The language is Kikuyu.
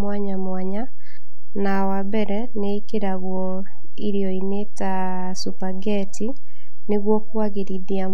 mwanya mwanya, na wambere nĩ ĩkĩragwo irio-inĩ ta cubangeti nĩguo kwagĩrithia